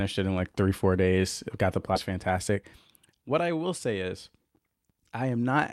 it in like three, four days, got the platinum was fantastic. What I will say is, I am not